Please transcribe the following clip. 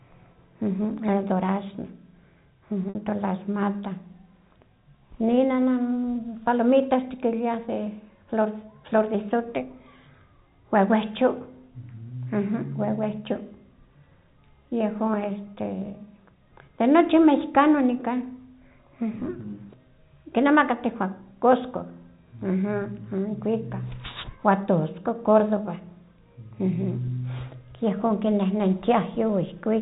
El durazno, tulasmata, nin palomitas tikiliah flor de ixote, wewehcho, wewehcho, yehon este de nochi mexicano nikan, ken no ma kateh kosko, kwikah huatusco, córdoba, yehon kinehnentiah yowih kiwikah.